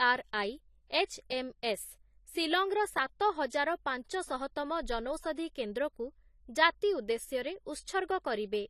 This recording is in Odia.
ଏନ୍‌ଇଆଇଜିଆର୍‌ଆଇଏଚ୍‌ଏମ୍‌ଏସ୍, ଶିଲଂର ସାତ ହଜାର ପାଞ୍ଚଶହତମ ଜନୌଷଧି କେନ୍ଦ୍ରକୁ ଜାତି ଉଦ୍ଦେଶ୍ୟରେ ଉତ୍ସର୍ଗ କରିବେ